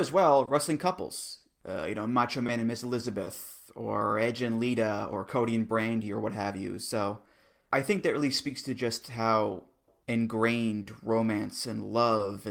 as well, wrestling couples. Uh, you know, Macho Man and Miss Elizabeth, or Edge and Lita, or Cody and Brandi, or what have you. So I think that really speaks to just how ingrained romance and love